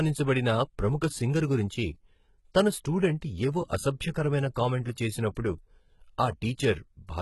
ఆహ్వానించబడిన ప్రముఖ సింగర్ గురించి తన స్టూడెంట్ ఏవో అసభ్యకరమైన కామెంట్లు చేసినప్పుడు ఆ టీచర్